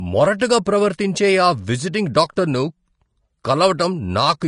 మొరటుగా ప్రవర్తించే ఆ విజిటింగ్ డాక్టర్ను కలవటం నాకు